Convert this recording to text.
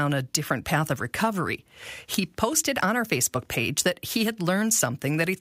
a different path of recovery, he posted on our Facebook page that he had learned something that he